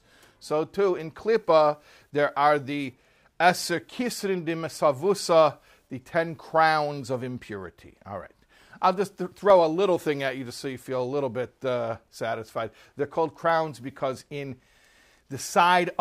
so too in Klippa there are the Aser Kisrin de Mesavusa, the 10 crowns of impurity. All right. I'll just th throw a little thing at you just so you feel a little bit uh, satisfied. They're called crowns because in the side